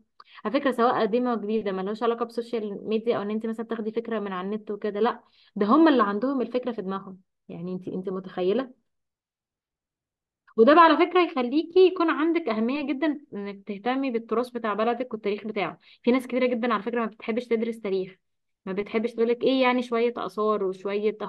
على فكره سواء قديمه وجديده ملهاش علاقه بالسوشيال ميديا او ان انت مثلا تاخدي فكره من على النت وكده لا ده هم اللي عندهم الفكره في دماغهم يعني انت انت متخيله وده بقى على فكره يخليكي يكون عندك اهميه جدا انك تهتمي بالتراث بتاع بلدك والتاريخ بتاعه في ناس كتيره جدا على فكره ما بتحبش تدرس تاريخ ما بتحبش تقولك ايه يعني شويه اثار وشويه